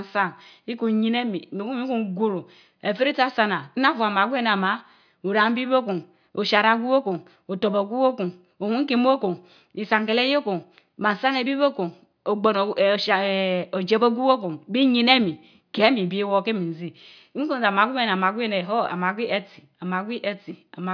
ikun yineh mii, mii bu nkun gwuruu. afritsi asaana, nnaa fu amaagwi aneh! amaa oran bi bo kun, osharagwi woku otorbor gwi wo kun, owunkim wokun isakeleh ye kun, bansan ebi bokun, ogbono ee osha eee ojeb obi bokun bi yin emii, kemii ibii woor keh minzi nkun zeh amaagwi weh amaagwi weh eneh huh! amaagwi etsi, amaagwi etsi amaagwi